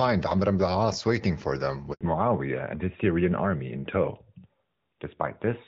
find Amr ibn al-As waiting for them with Muawiyah and his Syrian army in tow. Despite this,